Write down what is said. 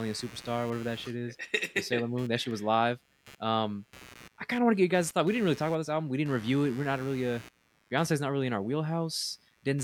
Alien Superstar, whatever that shit is, Sailor Moon. That shit was live. Um, I kind of want to get you guys' thought. We didn't really talk about this album. We didn't review it. We're not really a uh, Beyonce's not really in our wheelhouse.